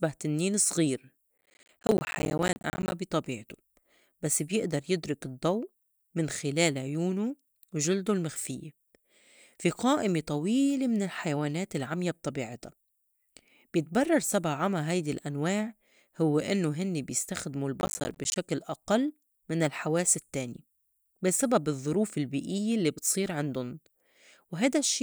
تنّين صغير هوّ حيوان أعمى بي طبيعتو بس بيئدر يدرك الضّو من خِلال عيونو وجلدو المخفيّة. في قائمة طويلة من الحيوانات العميى بطبيعتا. بيتبرّر سبا عمى هيدي الأنواع هوّ إنّو هنّي بيستخدمو البصر بي شكل أقل من الحواس التّانية بي سبب الظروف البيئيّة الّي بتصير عِندُن وهيدا